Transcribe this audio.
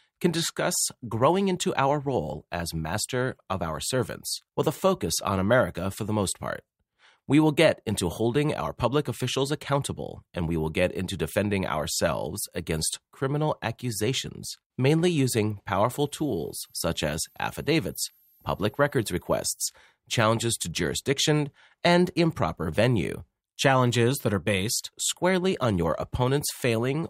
can discuss growing into our role as master of our servants with a focus on America for the most part. We will get into holding our public officials accountable, and we will get into defending ourselves against criminal accusations, mainly using powerful tools such as affidavits, public records requests, challenges to jurisdiction, and improper venue. Challenges that are based squarely on your opponent's failing